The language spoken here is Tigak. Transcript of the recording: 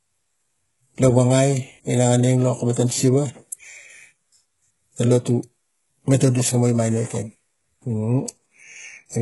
lovongai e inang lo kkamatan siva, ta lotu methodist ga ima ekeng. E tang